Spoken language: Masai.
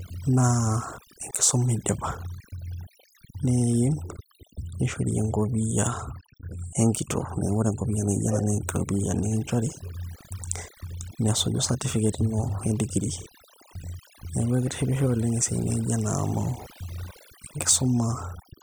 naa enkisuma idipa neim nishori enkopiyia enkitoo, neeku ore enkopiyia naijo ena naa enkopiyia nikinchori nesuju certificate ino endikiri niaku eketishipisho oleng' esiai naijo ena amu enkisuma